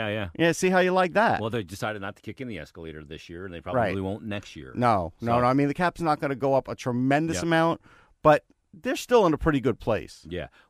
yeah. Yeah, see how you like that. Well, they decided not to kick in the escalator this year, and they probably right. won't next year. No, so. no, no. I mean, the cap's not going to go up a tremendous amount, but they're still in a pretty good place. Yeah.